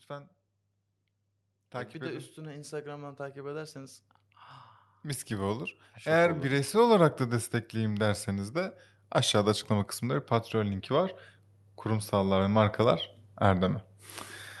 Lütfen takip edin. Bir de üstüne Instagram'dan takip ederseniz Mis gibi olur. Çok Eğer olur. bireysel olarak da destekleyeyim derseniz de aşağıda açıklama kısmında bir Patreon linki var. Kurumsallar ve markalar Erdem'e.